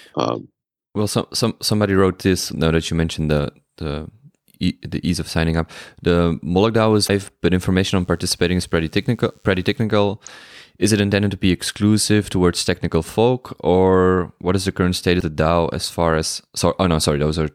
Um, well, some some somebody wrote this. Now that you mentioned the the E the ease of signing up. The Moloch DAO is live, but information on participating is pretty technical. Pretty technical. Is it intended to be exclusive towards technical folk, or what is the current status the DAO as far as? So, oh no, sorry, those are